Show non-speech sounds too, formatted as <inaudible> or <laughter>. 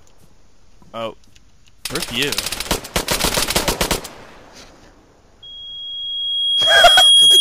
Oh. Rip you. <laughs> I